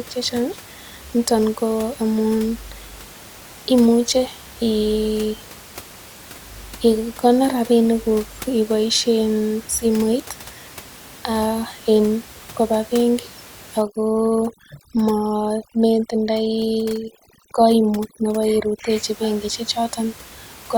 chechang ih, niton ko amuun imuche ikonor rabik kug ibaisien simoit ak in metindoi kaimut nebo iberutechi bengishek choton.